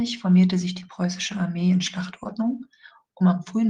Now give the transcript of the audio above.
formierte sich die preußische Armee in Schlachtordnung, um am frühen